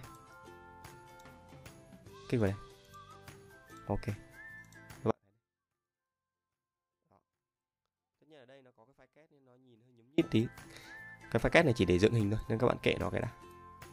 kích vào đây ok các nhít tí cái file két này chỉ để dựng hình thôi nên các bạn kệ nó cái đã